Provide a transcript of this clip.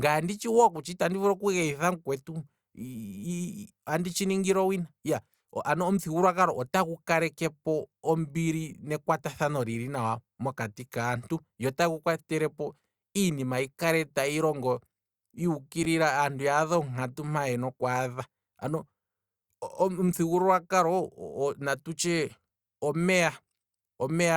ngaye onditshi wo kutya itandi vulu oku geyitha mukwetu andi tshi ningile owina, iya, ano omuthigululwakalo otagu kalekepo ombili nekwatathano lili nawa mokati kaantu, go otagu kwatelepo iinima yikale tayi longwa yuukilila aantu yaadhe onkatu mpa yena okwaadha, ano omuthigululwakalo natutye omeya, omeya